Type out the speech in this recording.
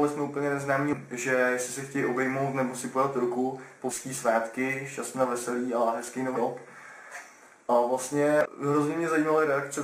jsme úplně neznámí že jestli se chtějí obejmout nebo si podat ruku, hezký svátky, šťastné veselí a hezký nový rok a vlastně hrozně mě zajímaly reakce